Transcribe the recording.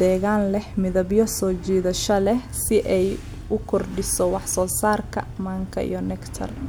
deegaan leh midabyo soo jiidasho leh si ay u kordhiso wax soo saarka manka iyo nectar.